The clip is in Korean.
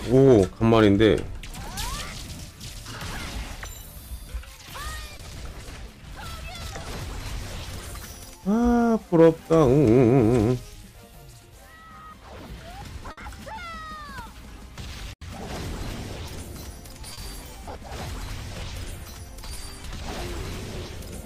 오 간만인데 아 부럽다 응, 응, 응.